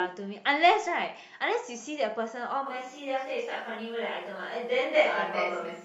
to me unless right unless you see the person oh messy then after that you start finding where the item ah then that's the problem